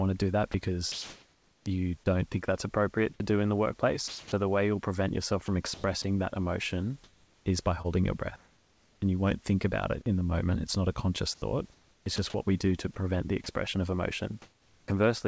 want to do that because you don't think that's appropriate to do in the workplace. So the way you'll prevent yourself from expressing that emotion is by holding your breath and you won't think about it in the moment. It's not a conscious thought. It's just what we do to prevent the expression of emotion. Conversely,